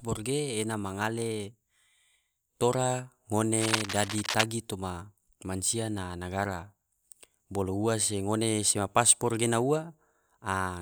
ge ena mangale tora ngone dadi tagi toma manssia na nagara, bolo ua se ngone sema paspor ge ua